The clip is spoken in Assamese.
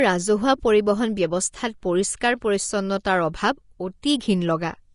ৰাজহুৱা পৰিবহণ ব্যৱস্থাত পৰিষ্কাৰ পৰিচ্ছন্নতাৰ অভাৱ অতি ঘিণ লগা।